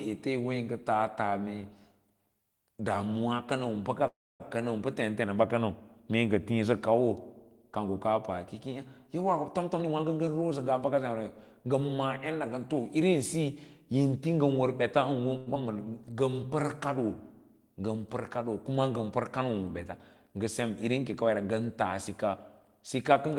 ete woyi taa tas mee damuwa kana baka kanau an ba tentena ba kanau mee nga tiia kauwo kanggo tom ni waago nga nadau ngaa baka semra yan gar ma yadda gan ttomsoya irin siyi yim ti ga war beta a wo gwang-ngan par kadoo ngan pa kado kura ngan par kadoo ma bets nga sem nda irin ke kawuni ra ngan as sika sika